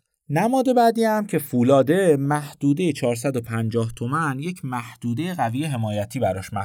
نماد بعدی هم که فولاده محدوده 450 تومن یک محدوده قوی حمایتی براش